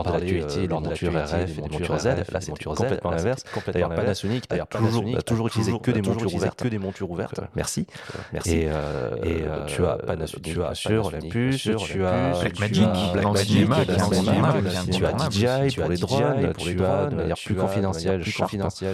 parlait euh, lors de l'actualité des montures RF et des montures Z. Là, c'était complètement l'inverse. D'ailleurs, Panasonic a toujours n'a toujours utilisé que des montures ouvertes. Donc euh, merci. Et euh, tu as Panasonic bien sûr, Olympus, tu as Blackmagic, Blackmagic dans cinéma, qui est incontournable aussi. Tu as DJI pour les drones, tu as de manière plus confidentielle